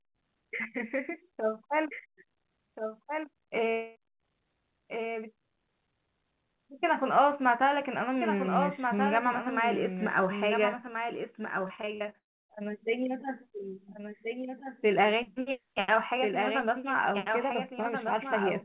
طب حلو آه، ممكن اكون اه سمعتها لكن انا م- مش مجمع مثلا معايا الاسم او حاجه انا تلاقيني مثلا في في الاغاني او حاجه تلاقيني مثلا بسمع او كده بس انا مش عارفه هي